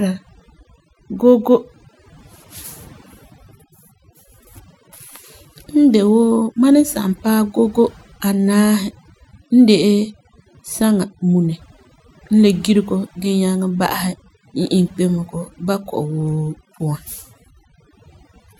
gogo n de woo mam ni sagum paɛ gogo anaasi n de saŋa mune la girego gee nyaŋɛ ba'asɛ lnkpemesego bɔkɔi woo puan.